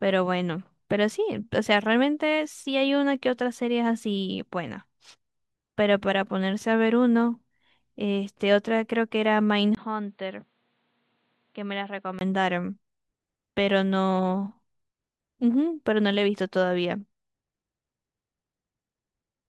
pero bueno. Pero sí, o sea, realmente sí hay una que otra serie así buena. pero para ponerse a ver uno, este, otra creo que era Mindhunter, que me la recomendaron, pero no, ujú, pero no la he visto todavía.